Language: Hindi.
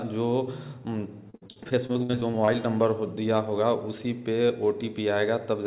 जो फेसबुक में जो मोबाइल नंबर हो दिया होगा उसी पे ओ आएगा तब